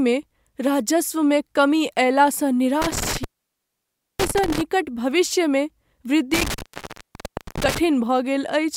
राजस्वमे कमी अयलासँ निराश निकट भविष्यमे वृद्धिक कठिन भऽ गेल अछि।